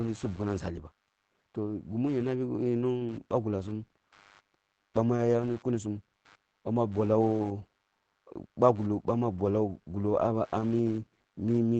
su bukna ah nzali ba toh, gimu ya nabi ni nong bagulasum bami ya yakni kunusum bama bolla woh ba gulloh bama bolle woh gulloh ah mi mi